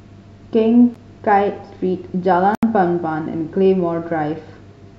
Keng Kiat Street Jalan Papan and Claymore Drive